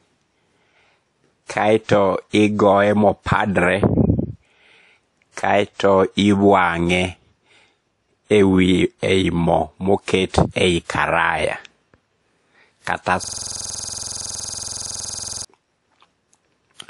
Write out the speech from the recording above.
kaeto igoye ma opadre, kaeto iwange' e yi mo moket e yi karaya kata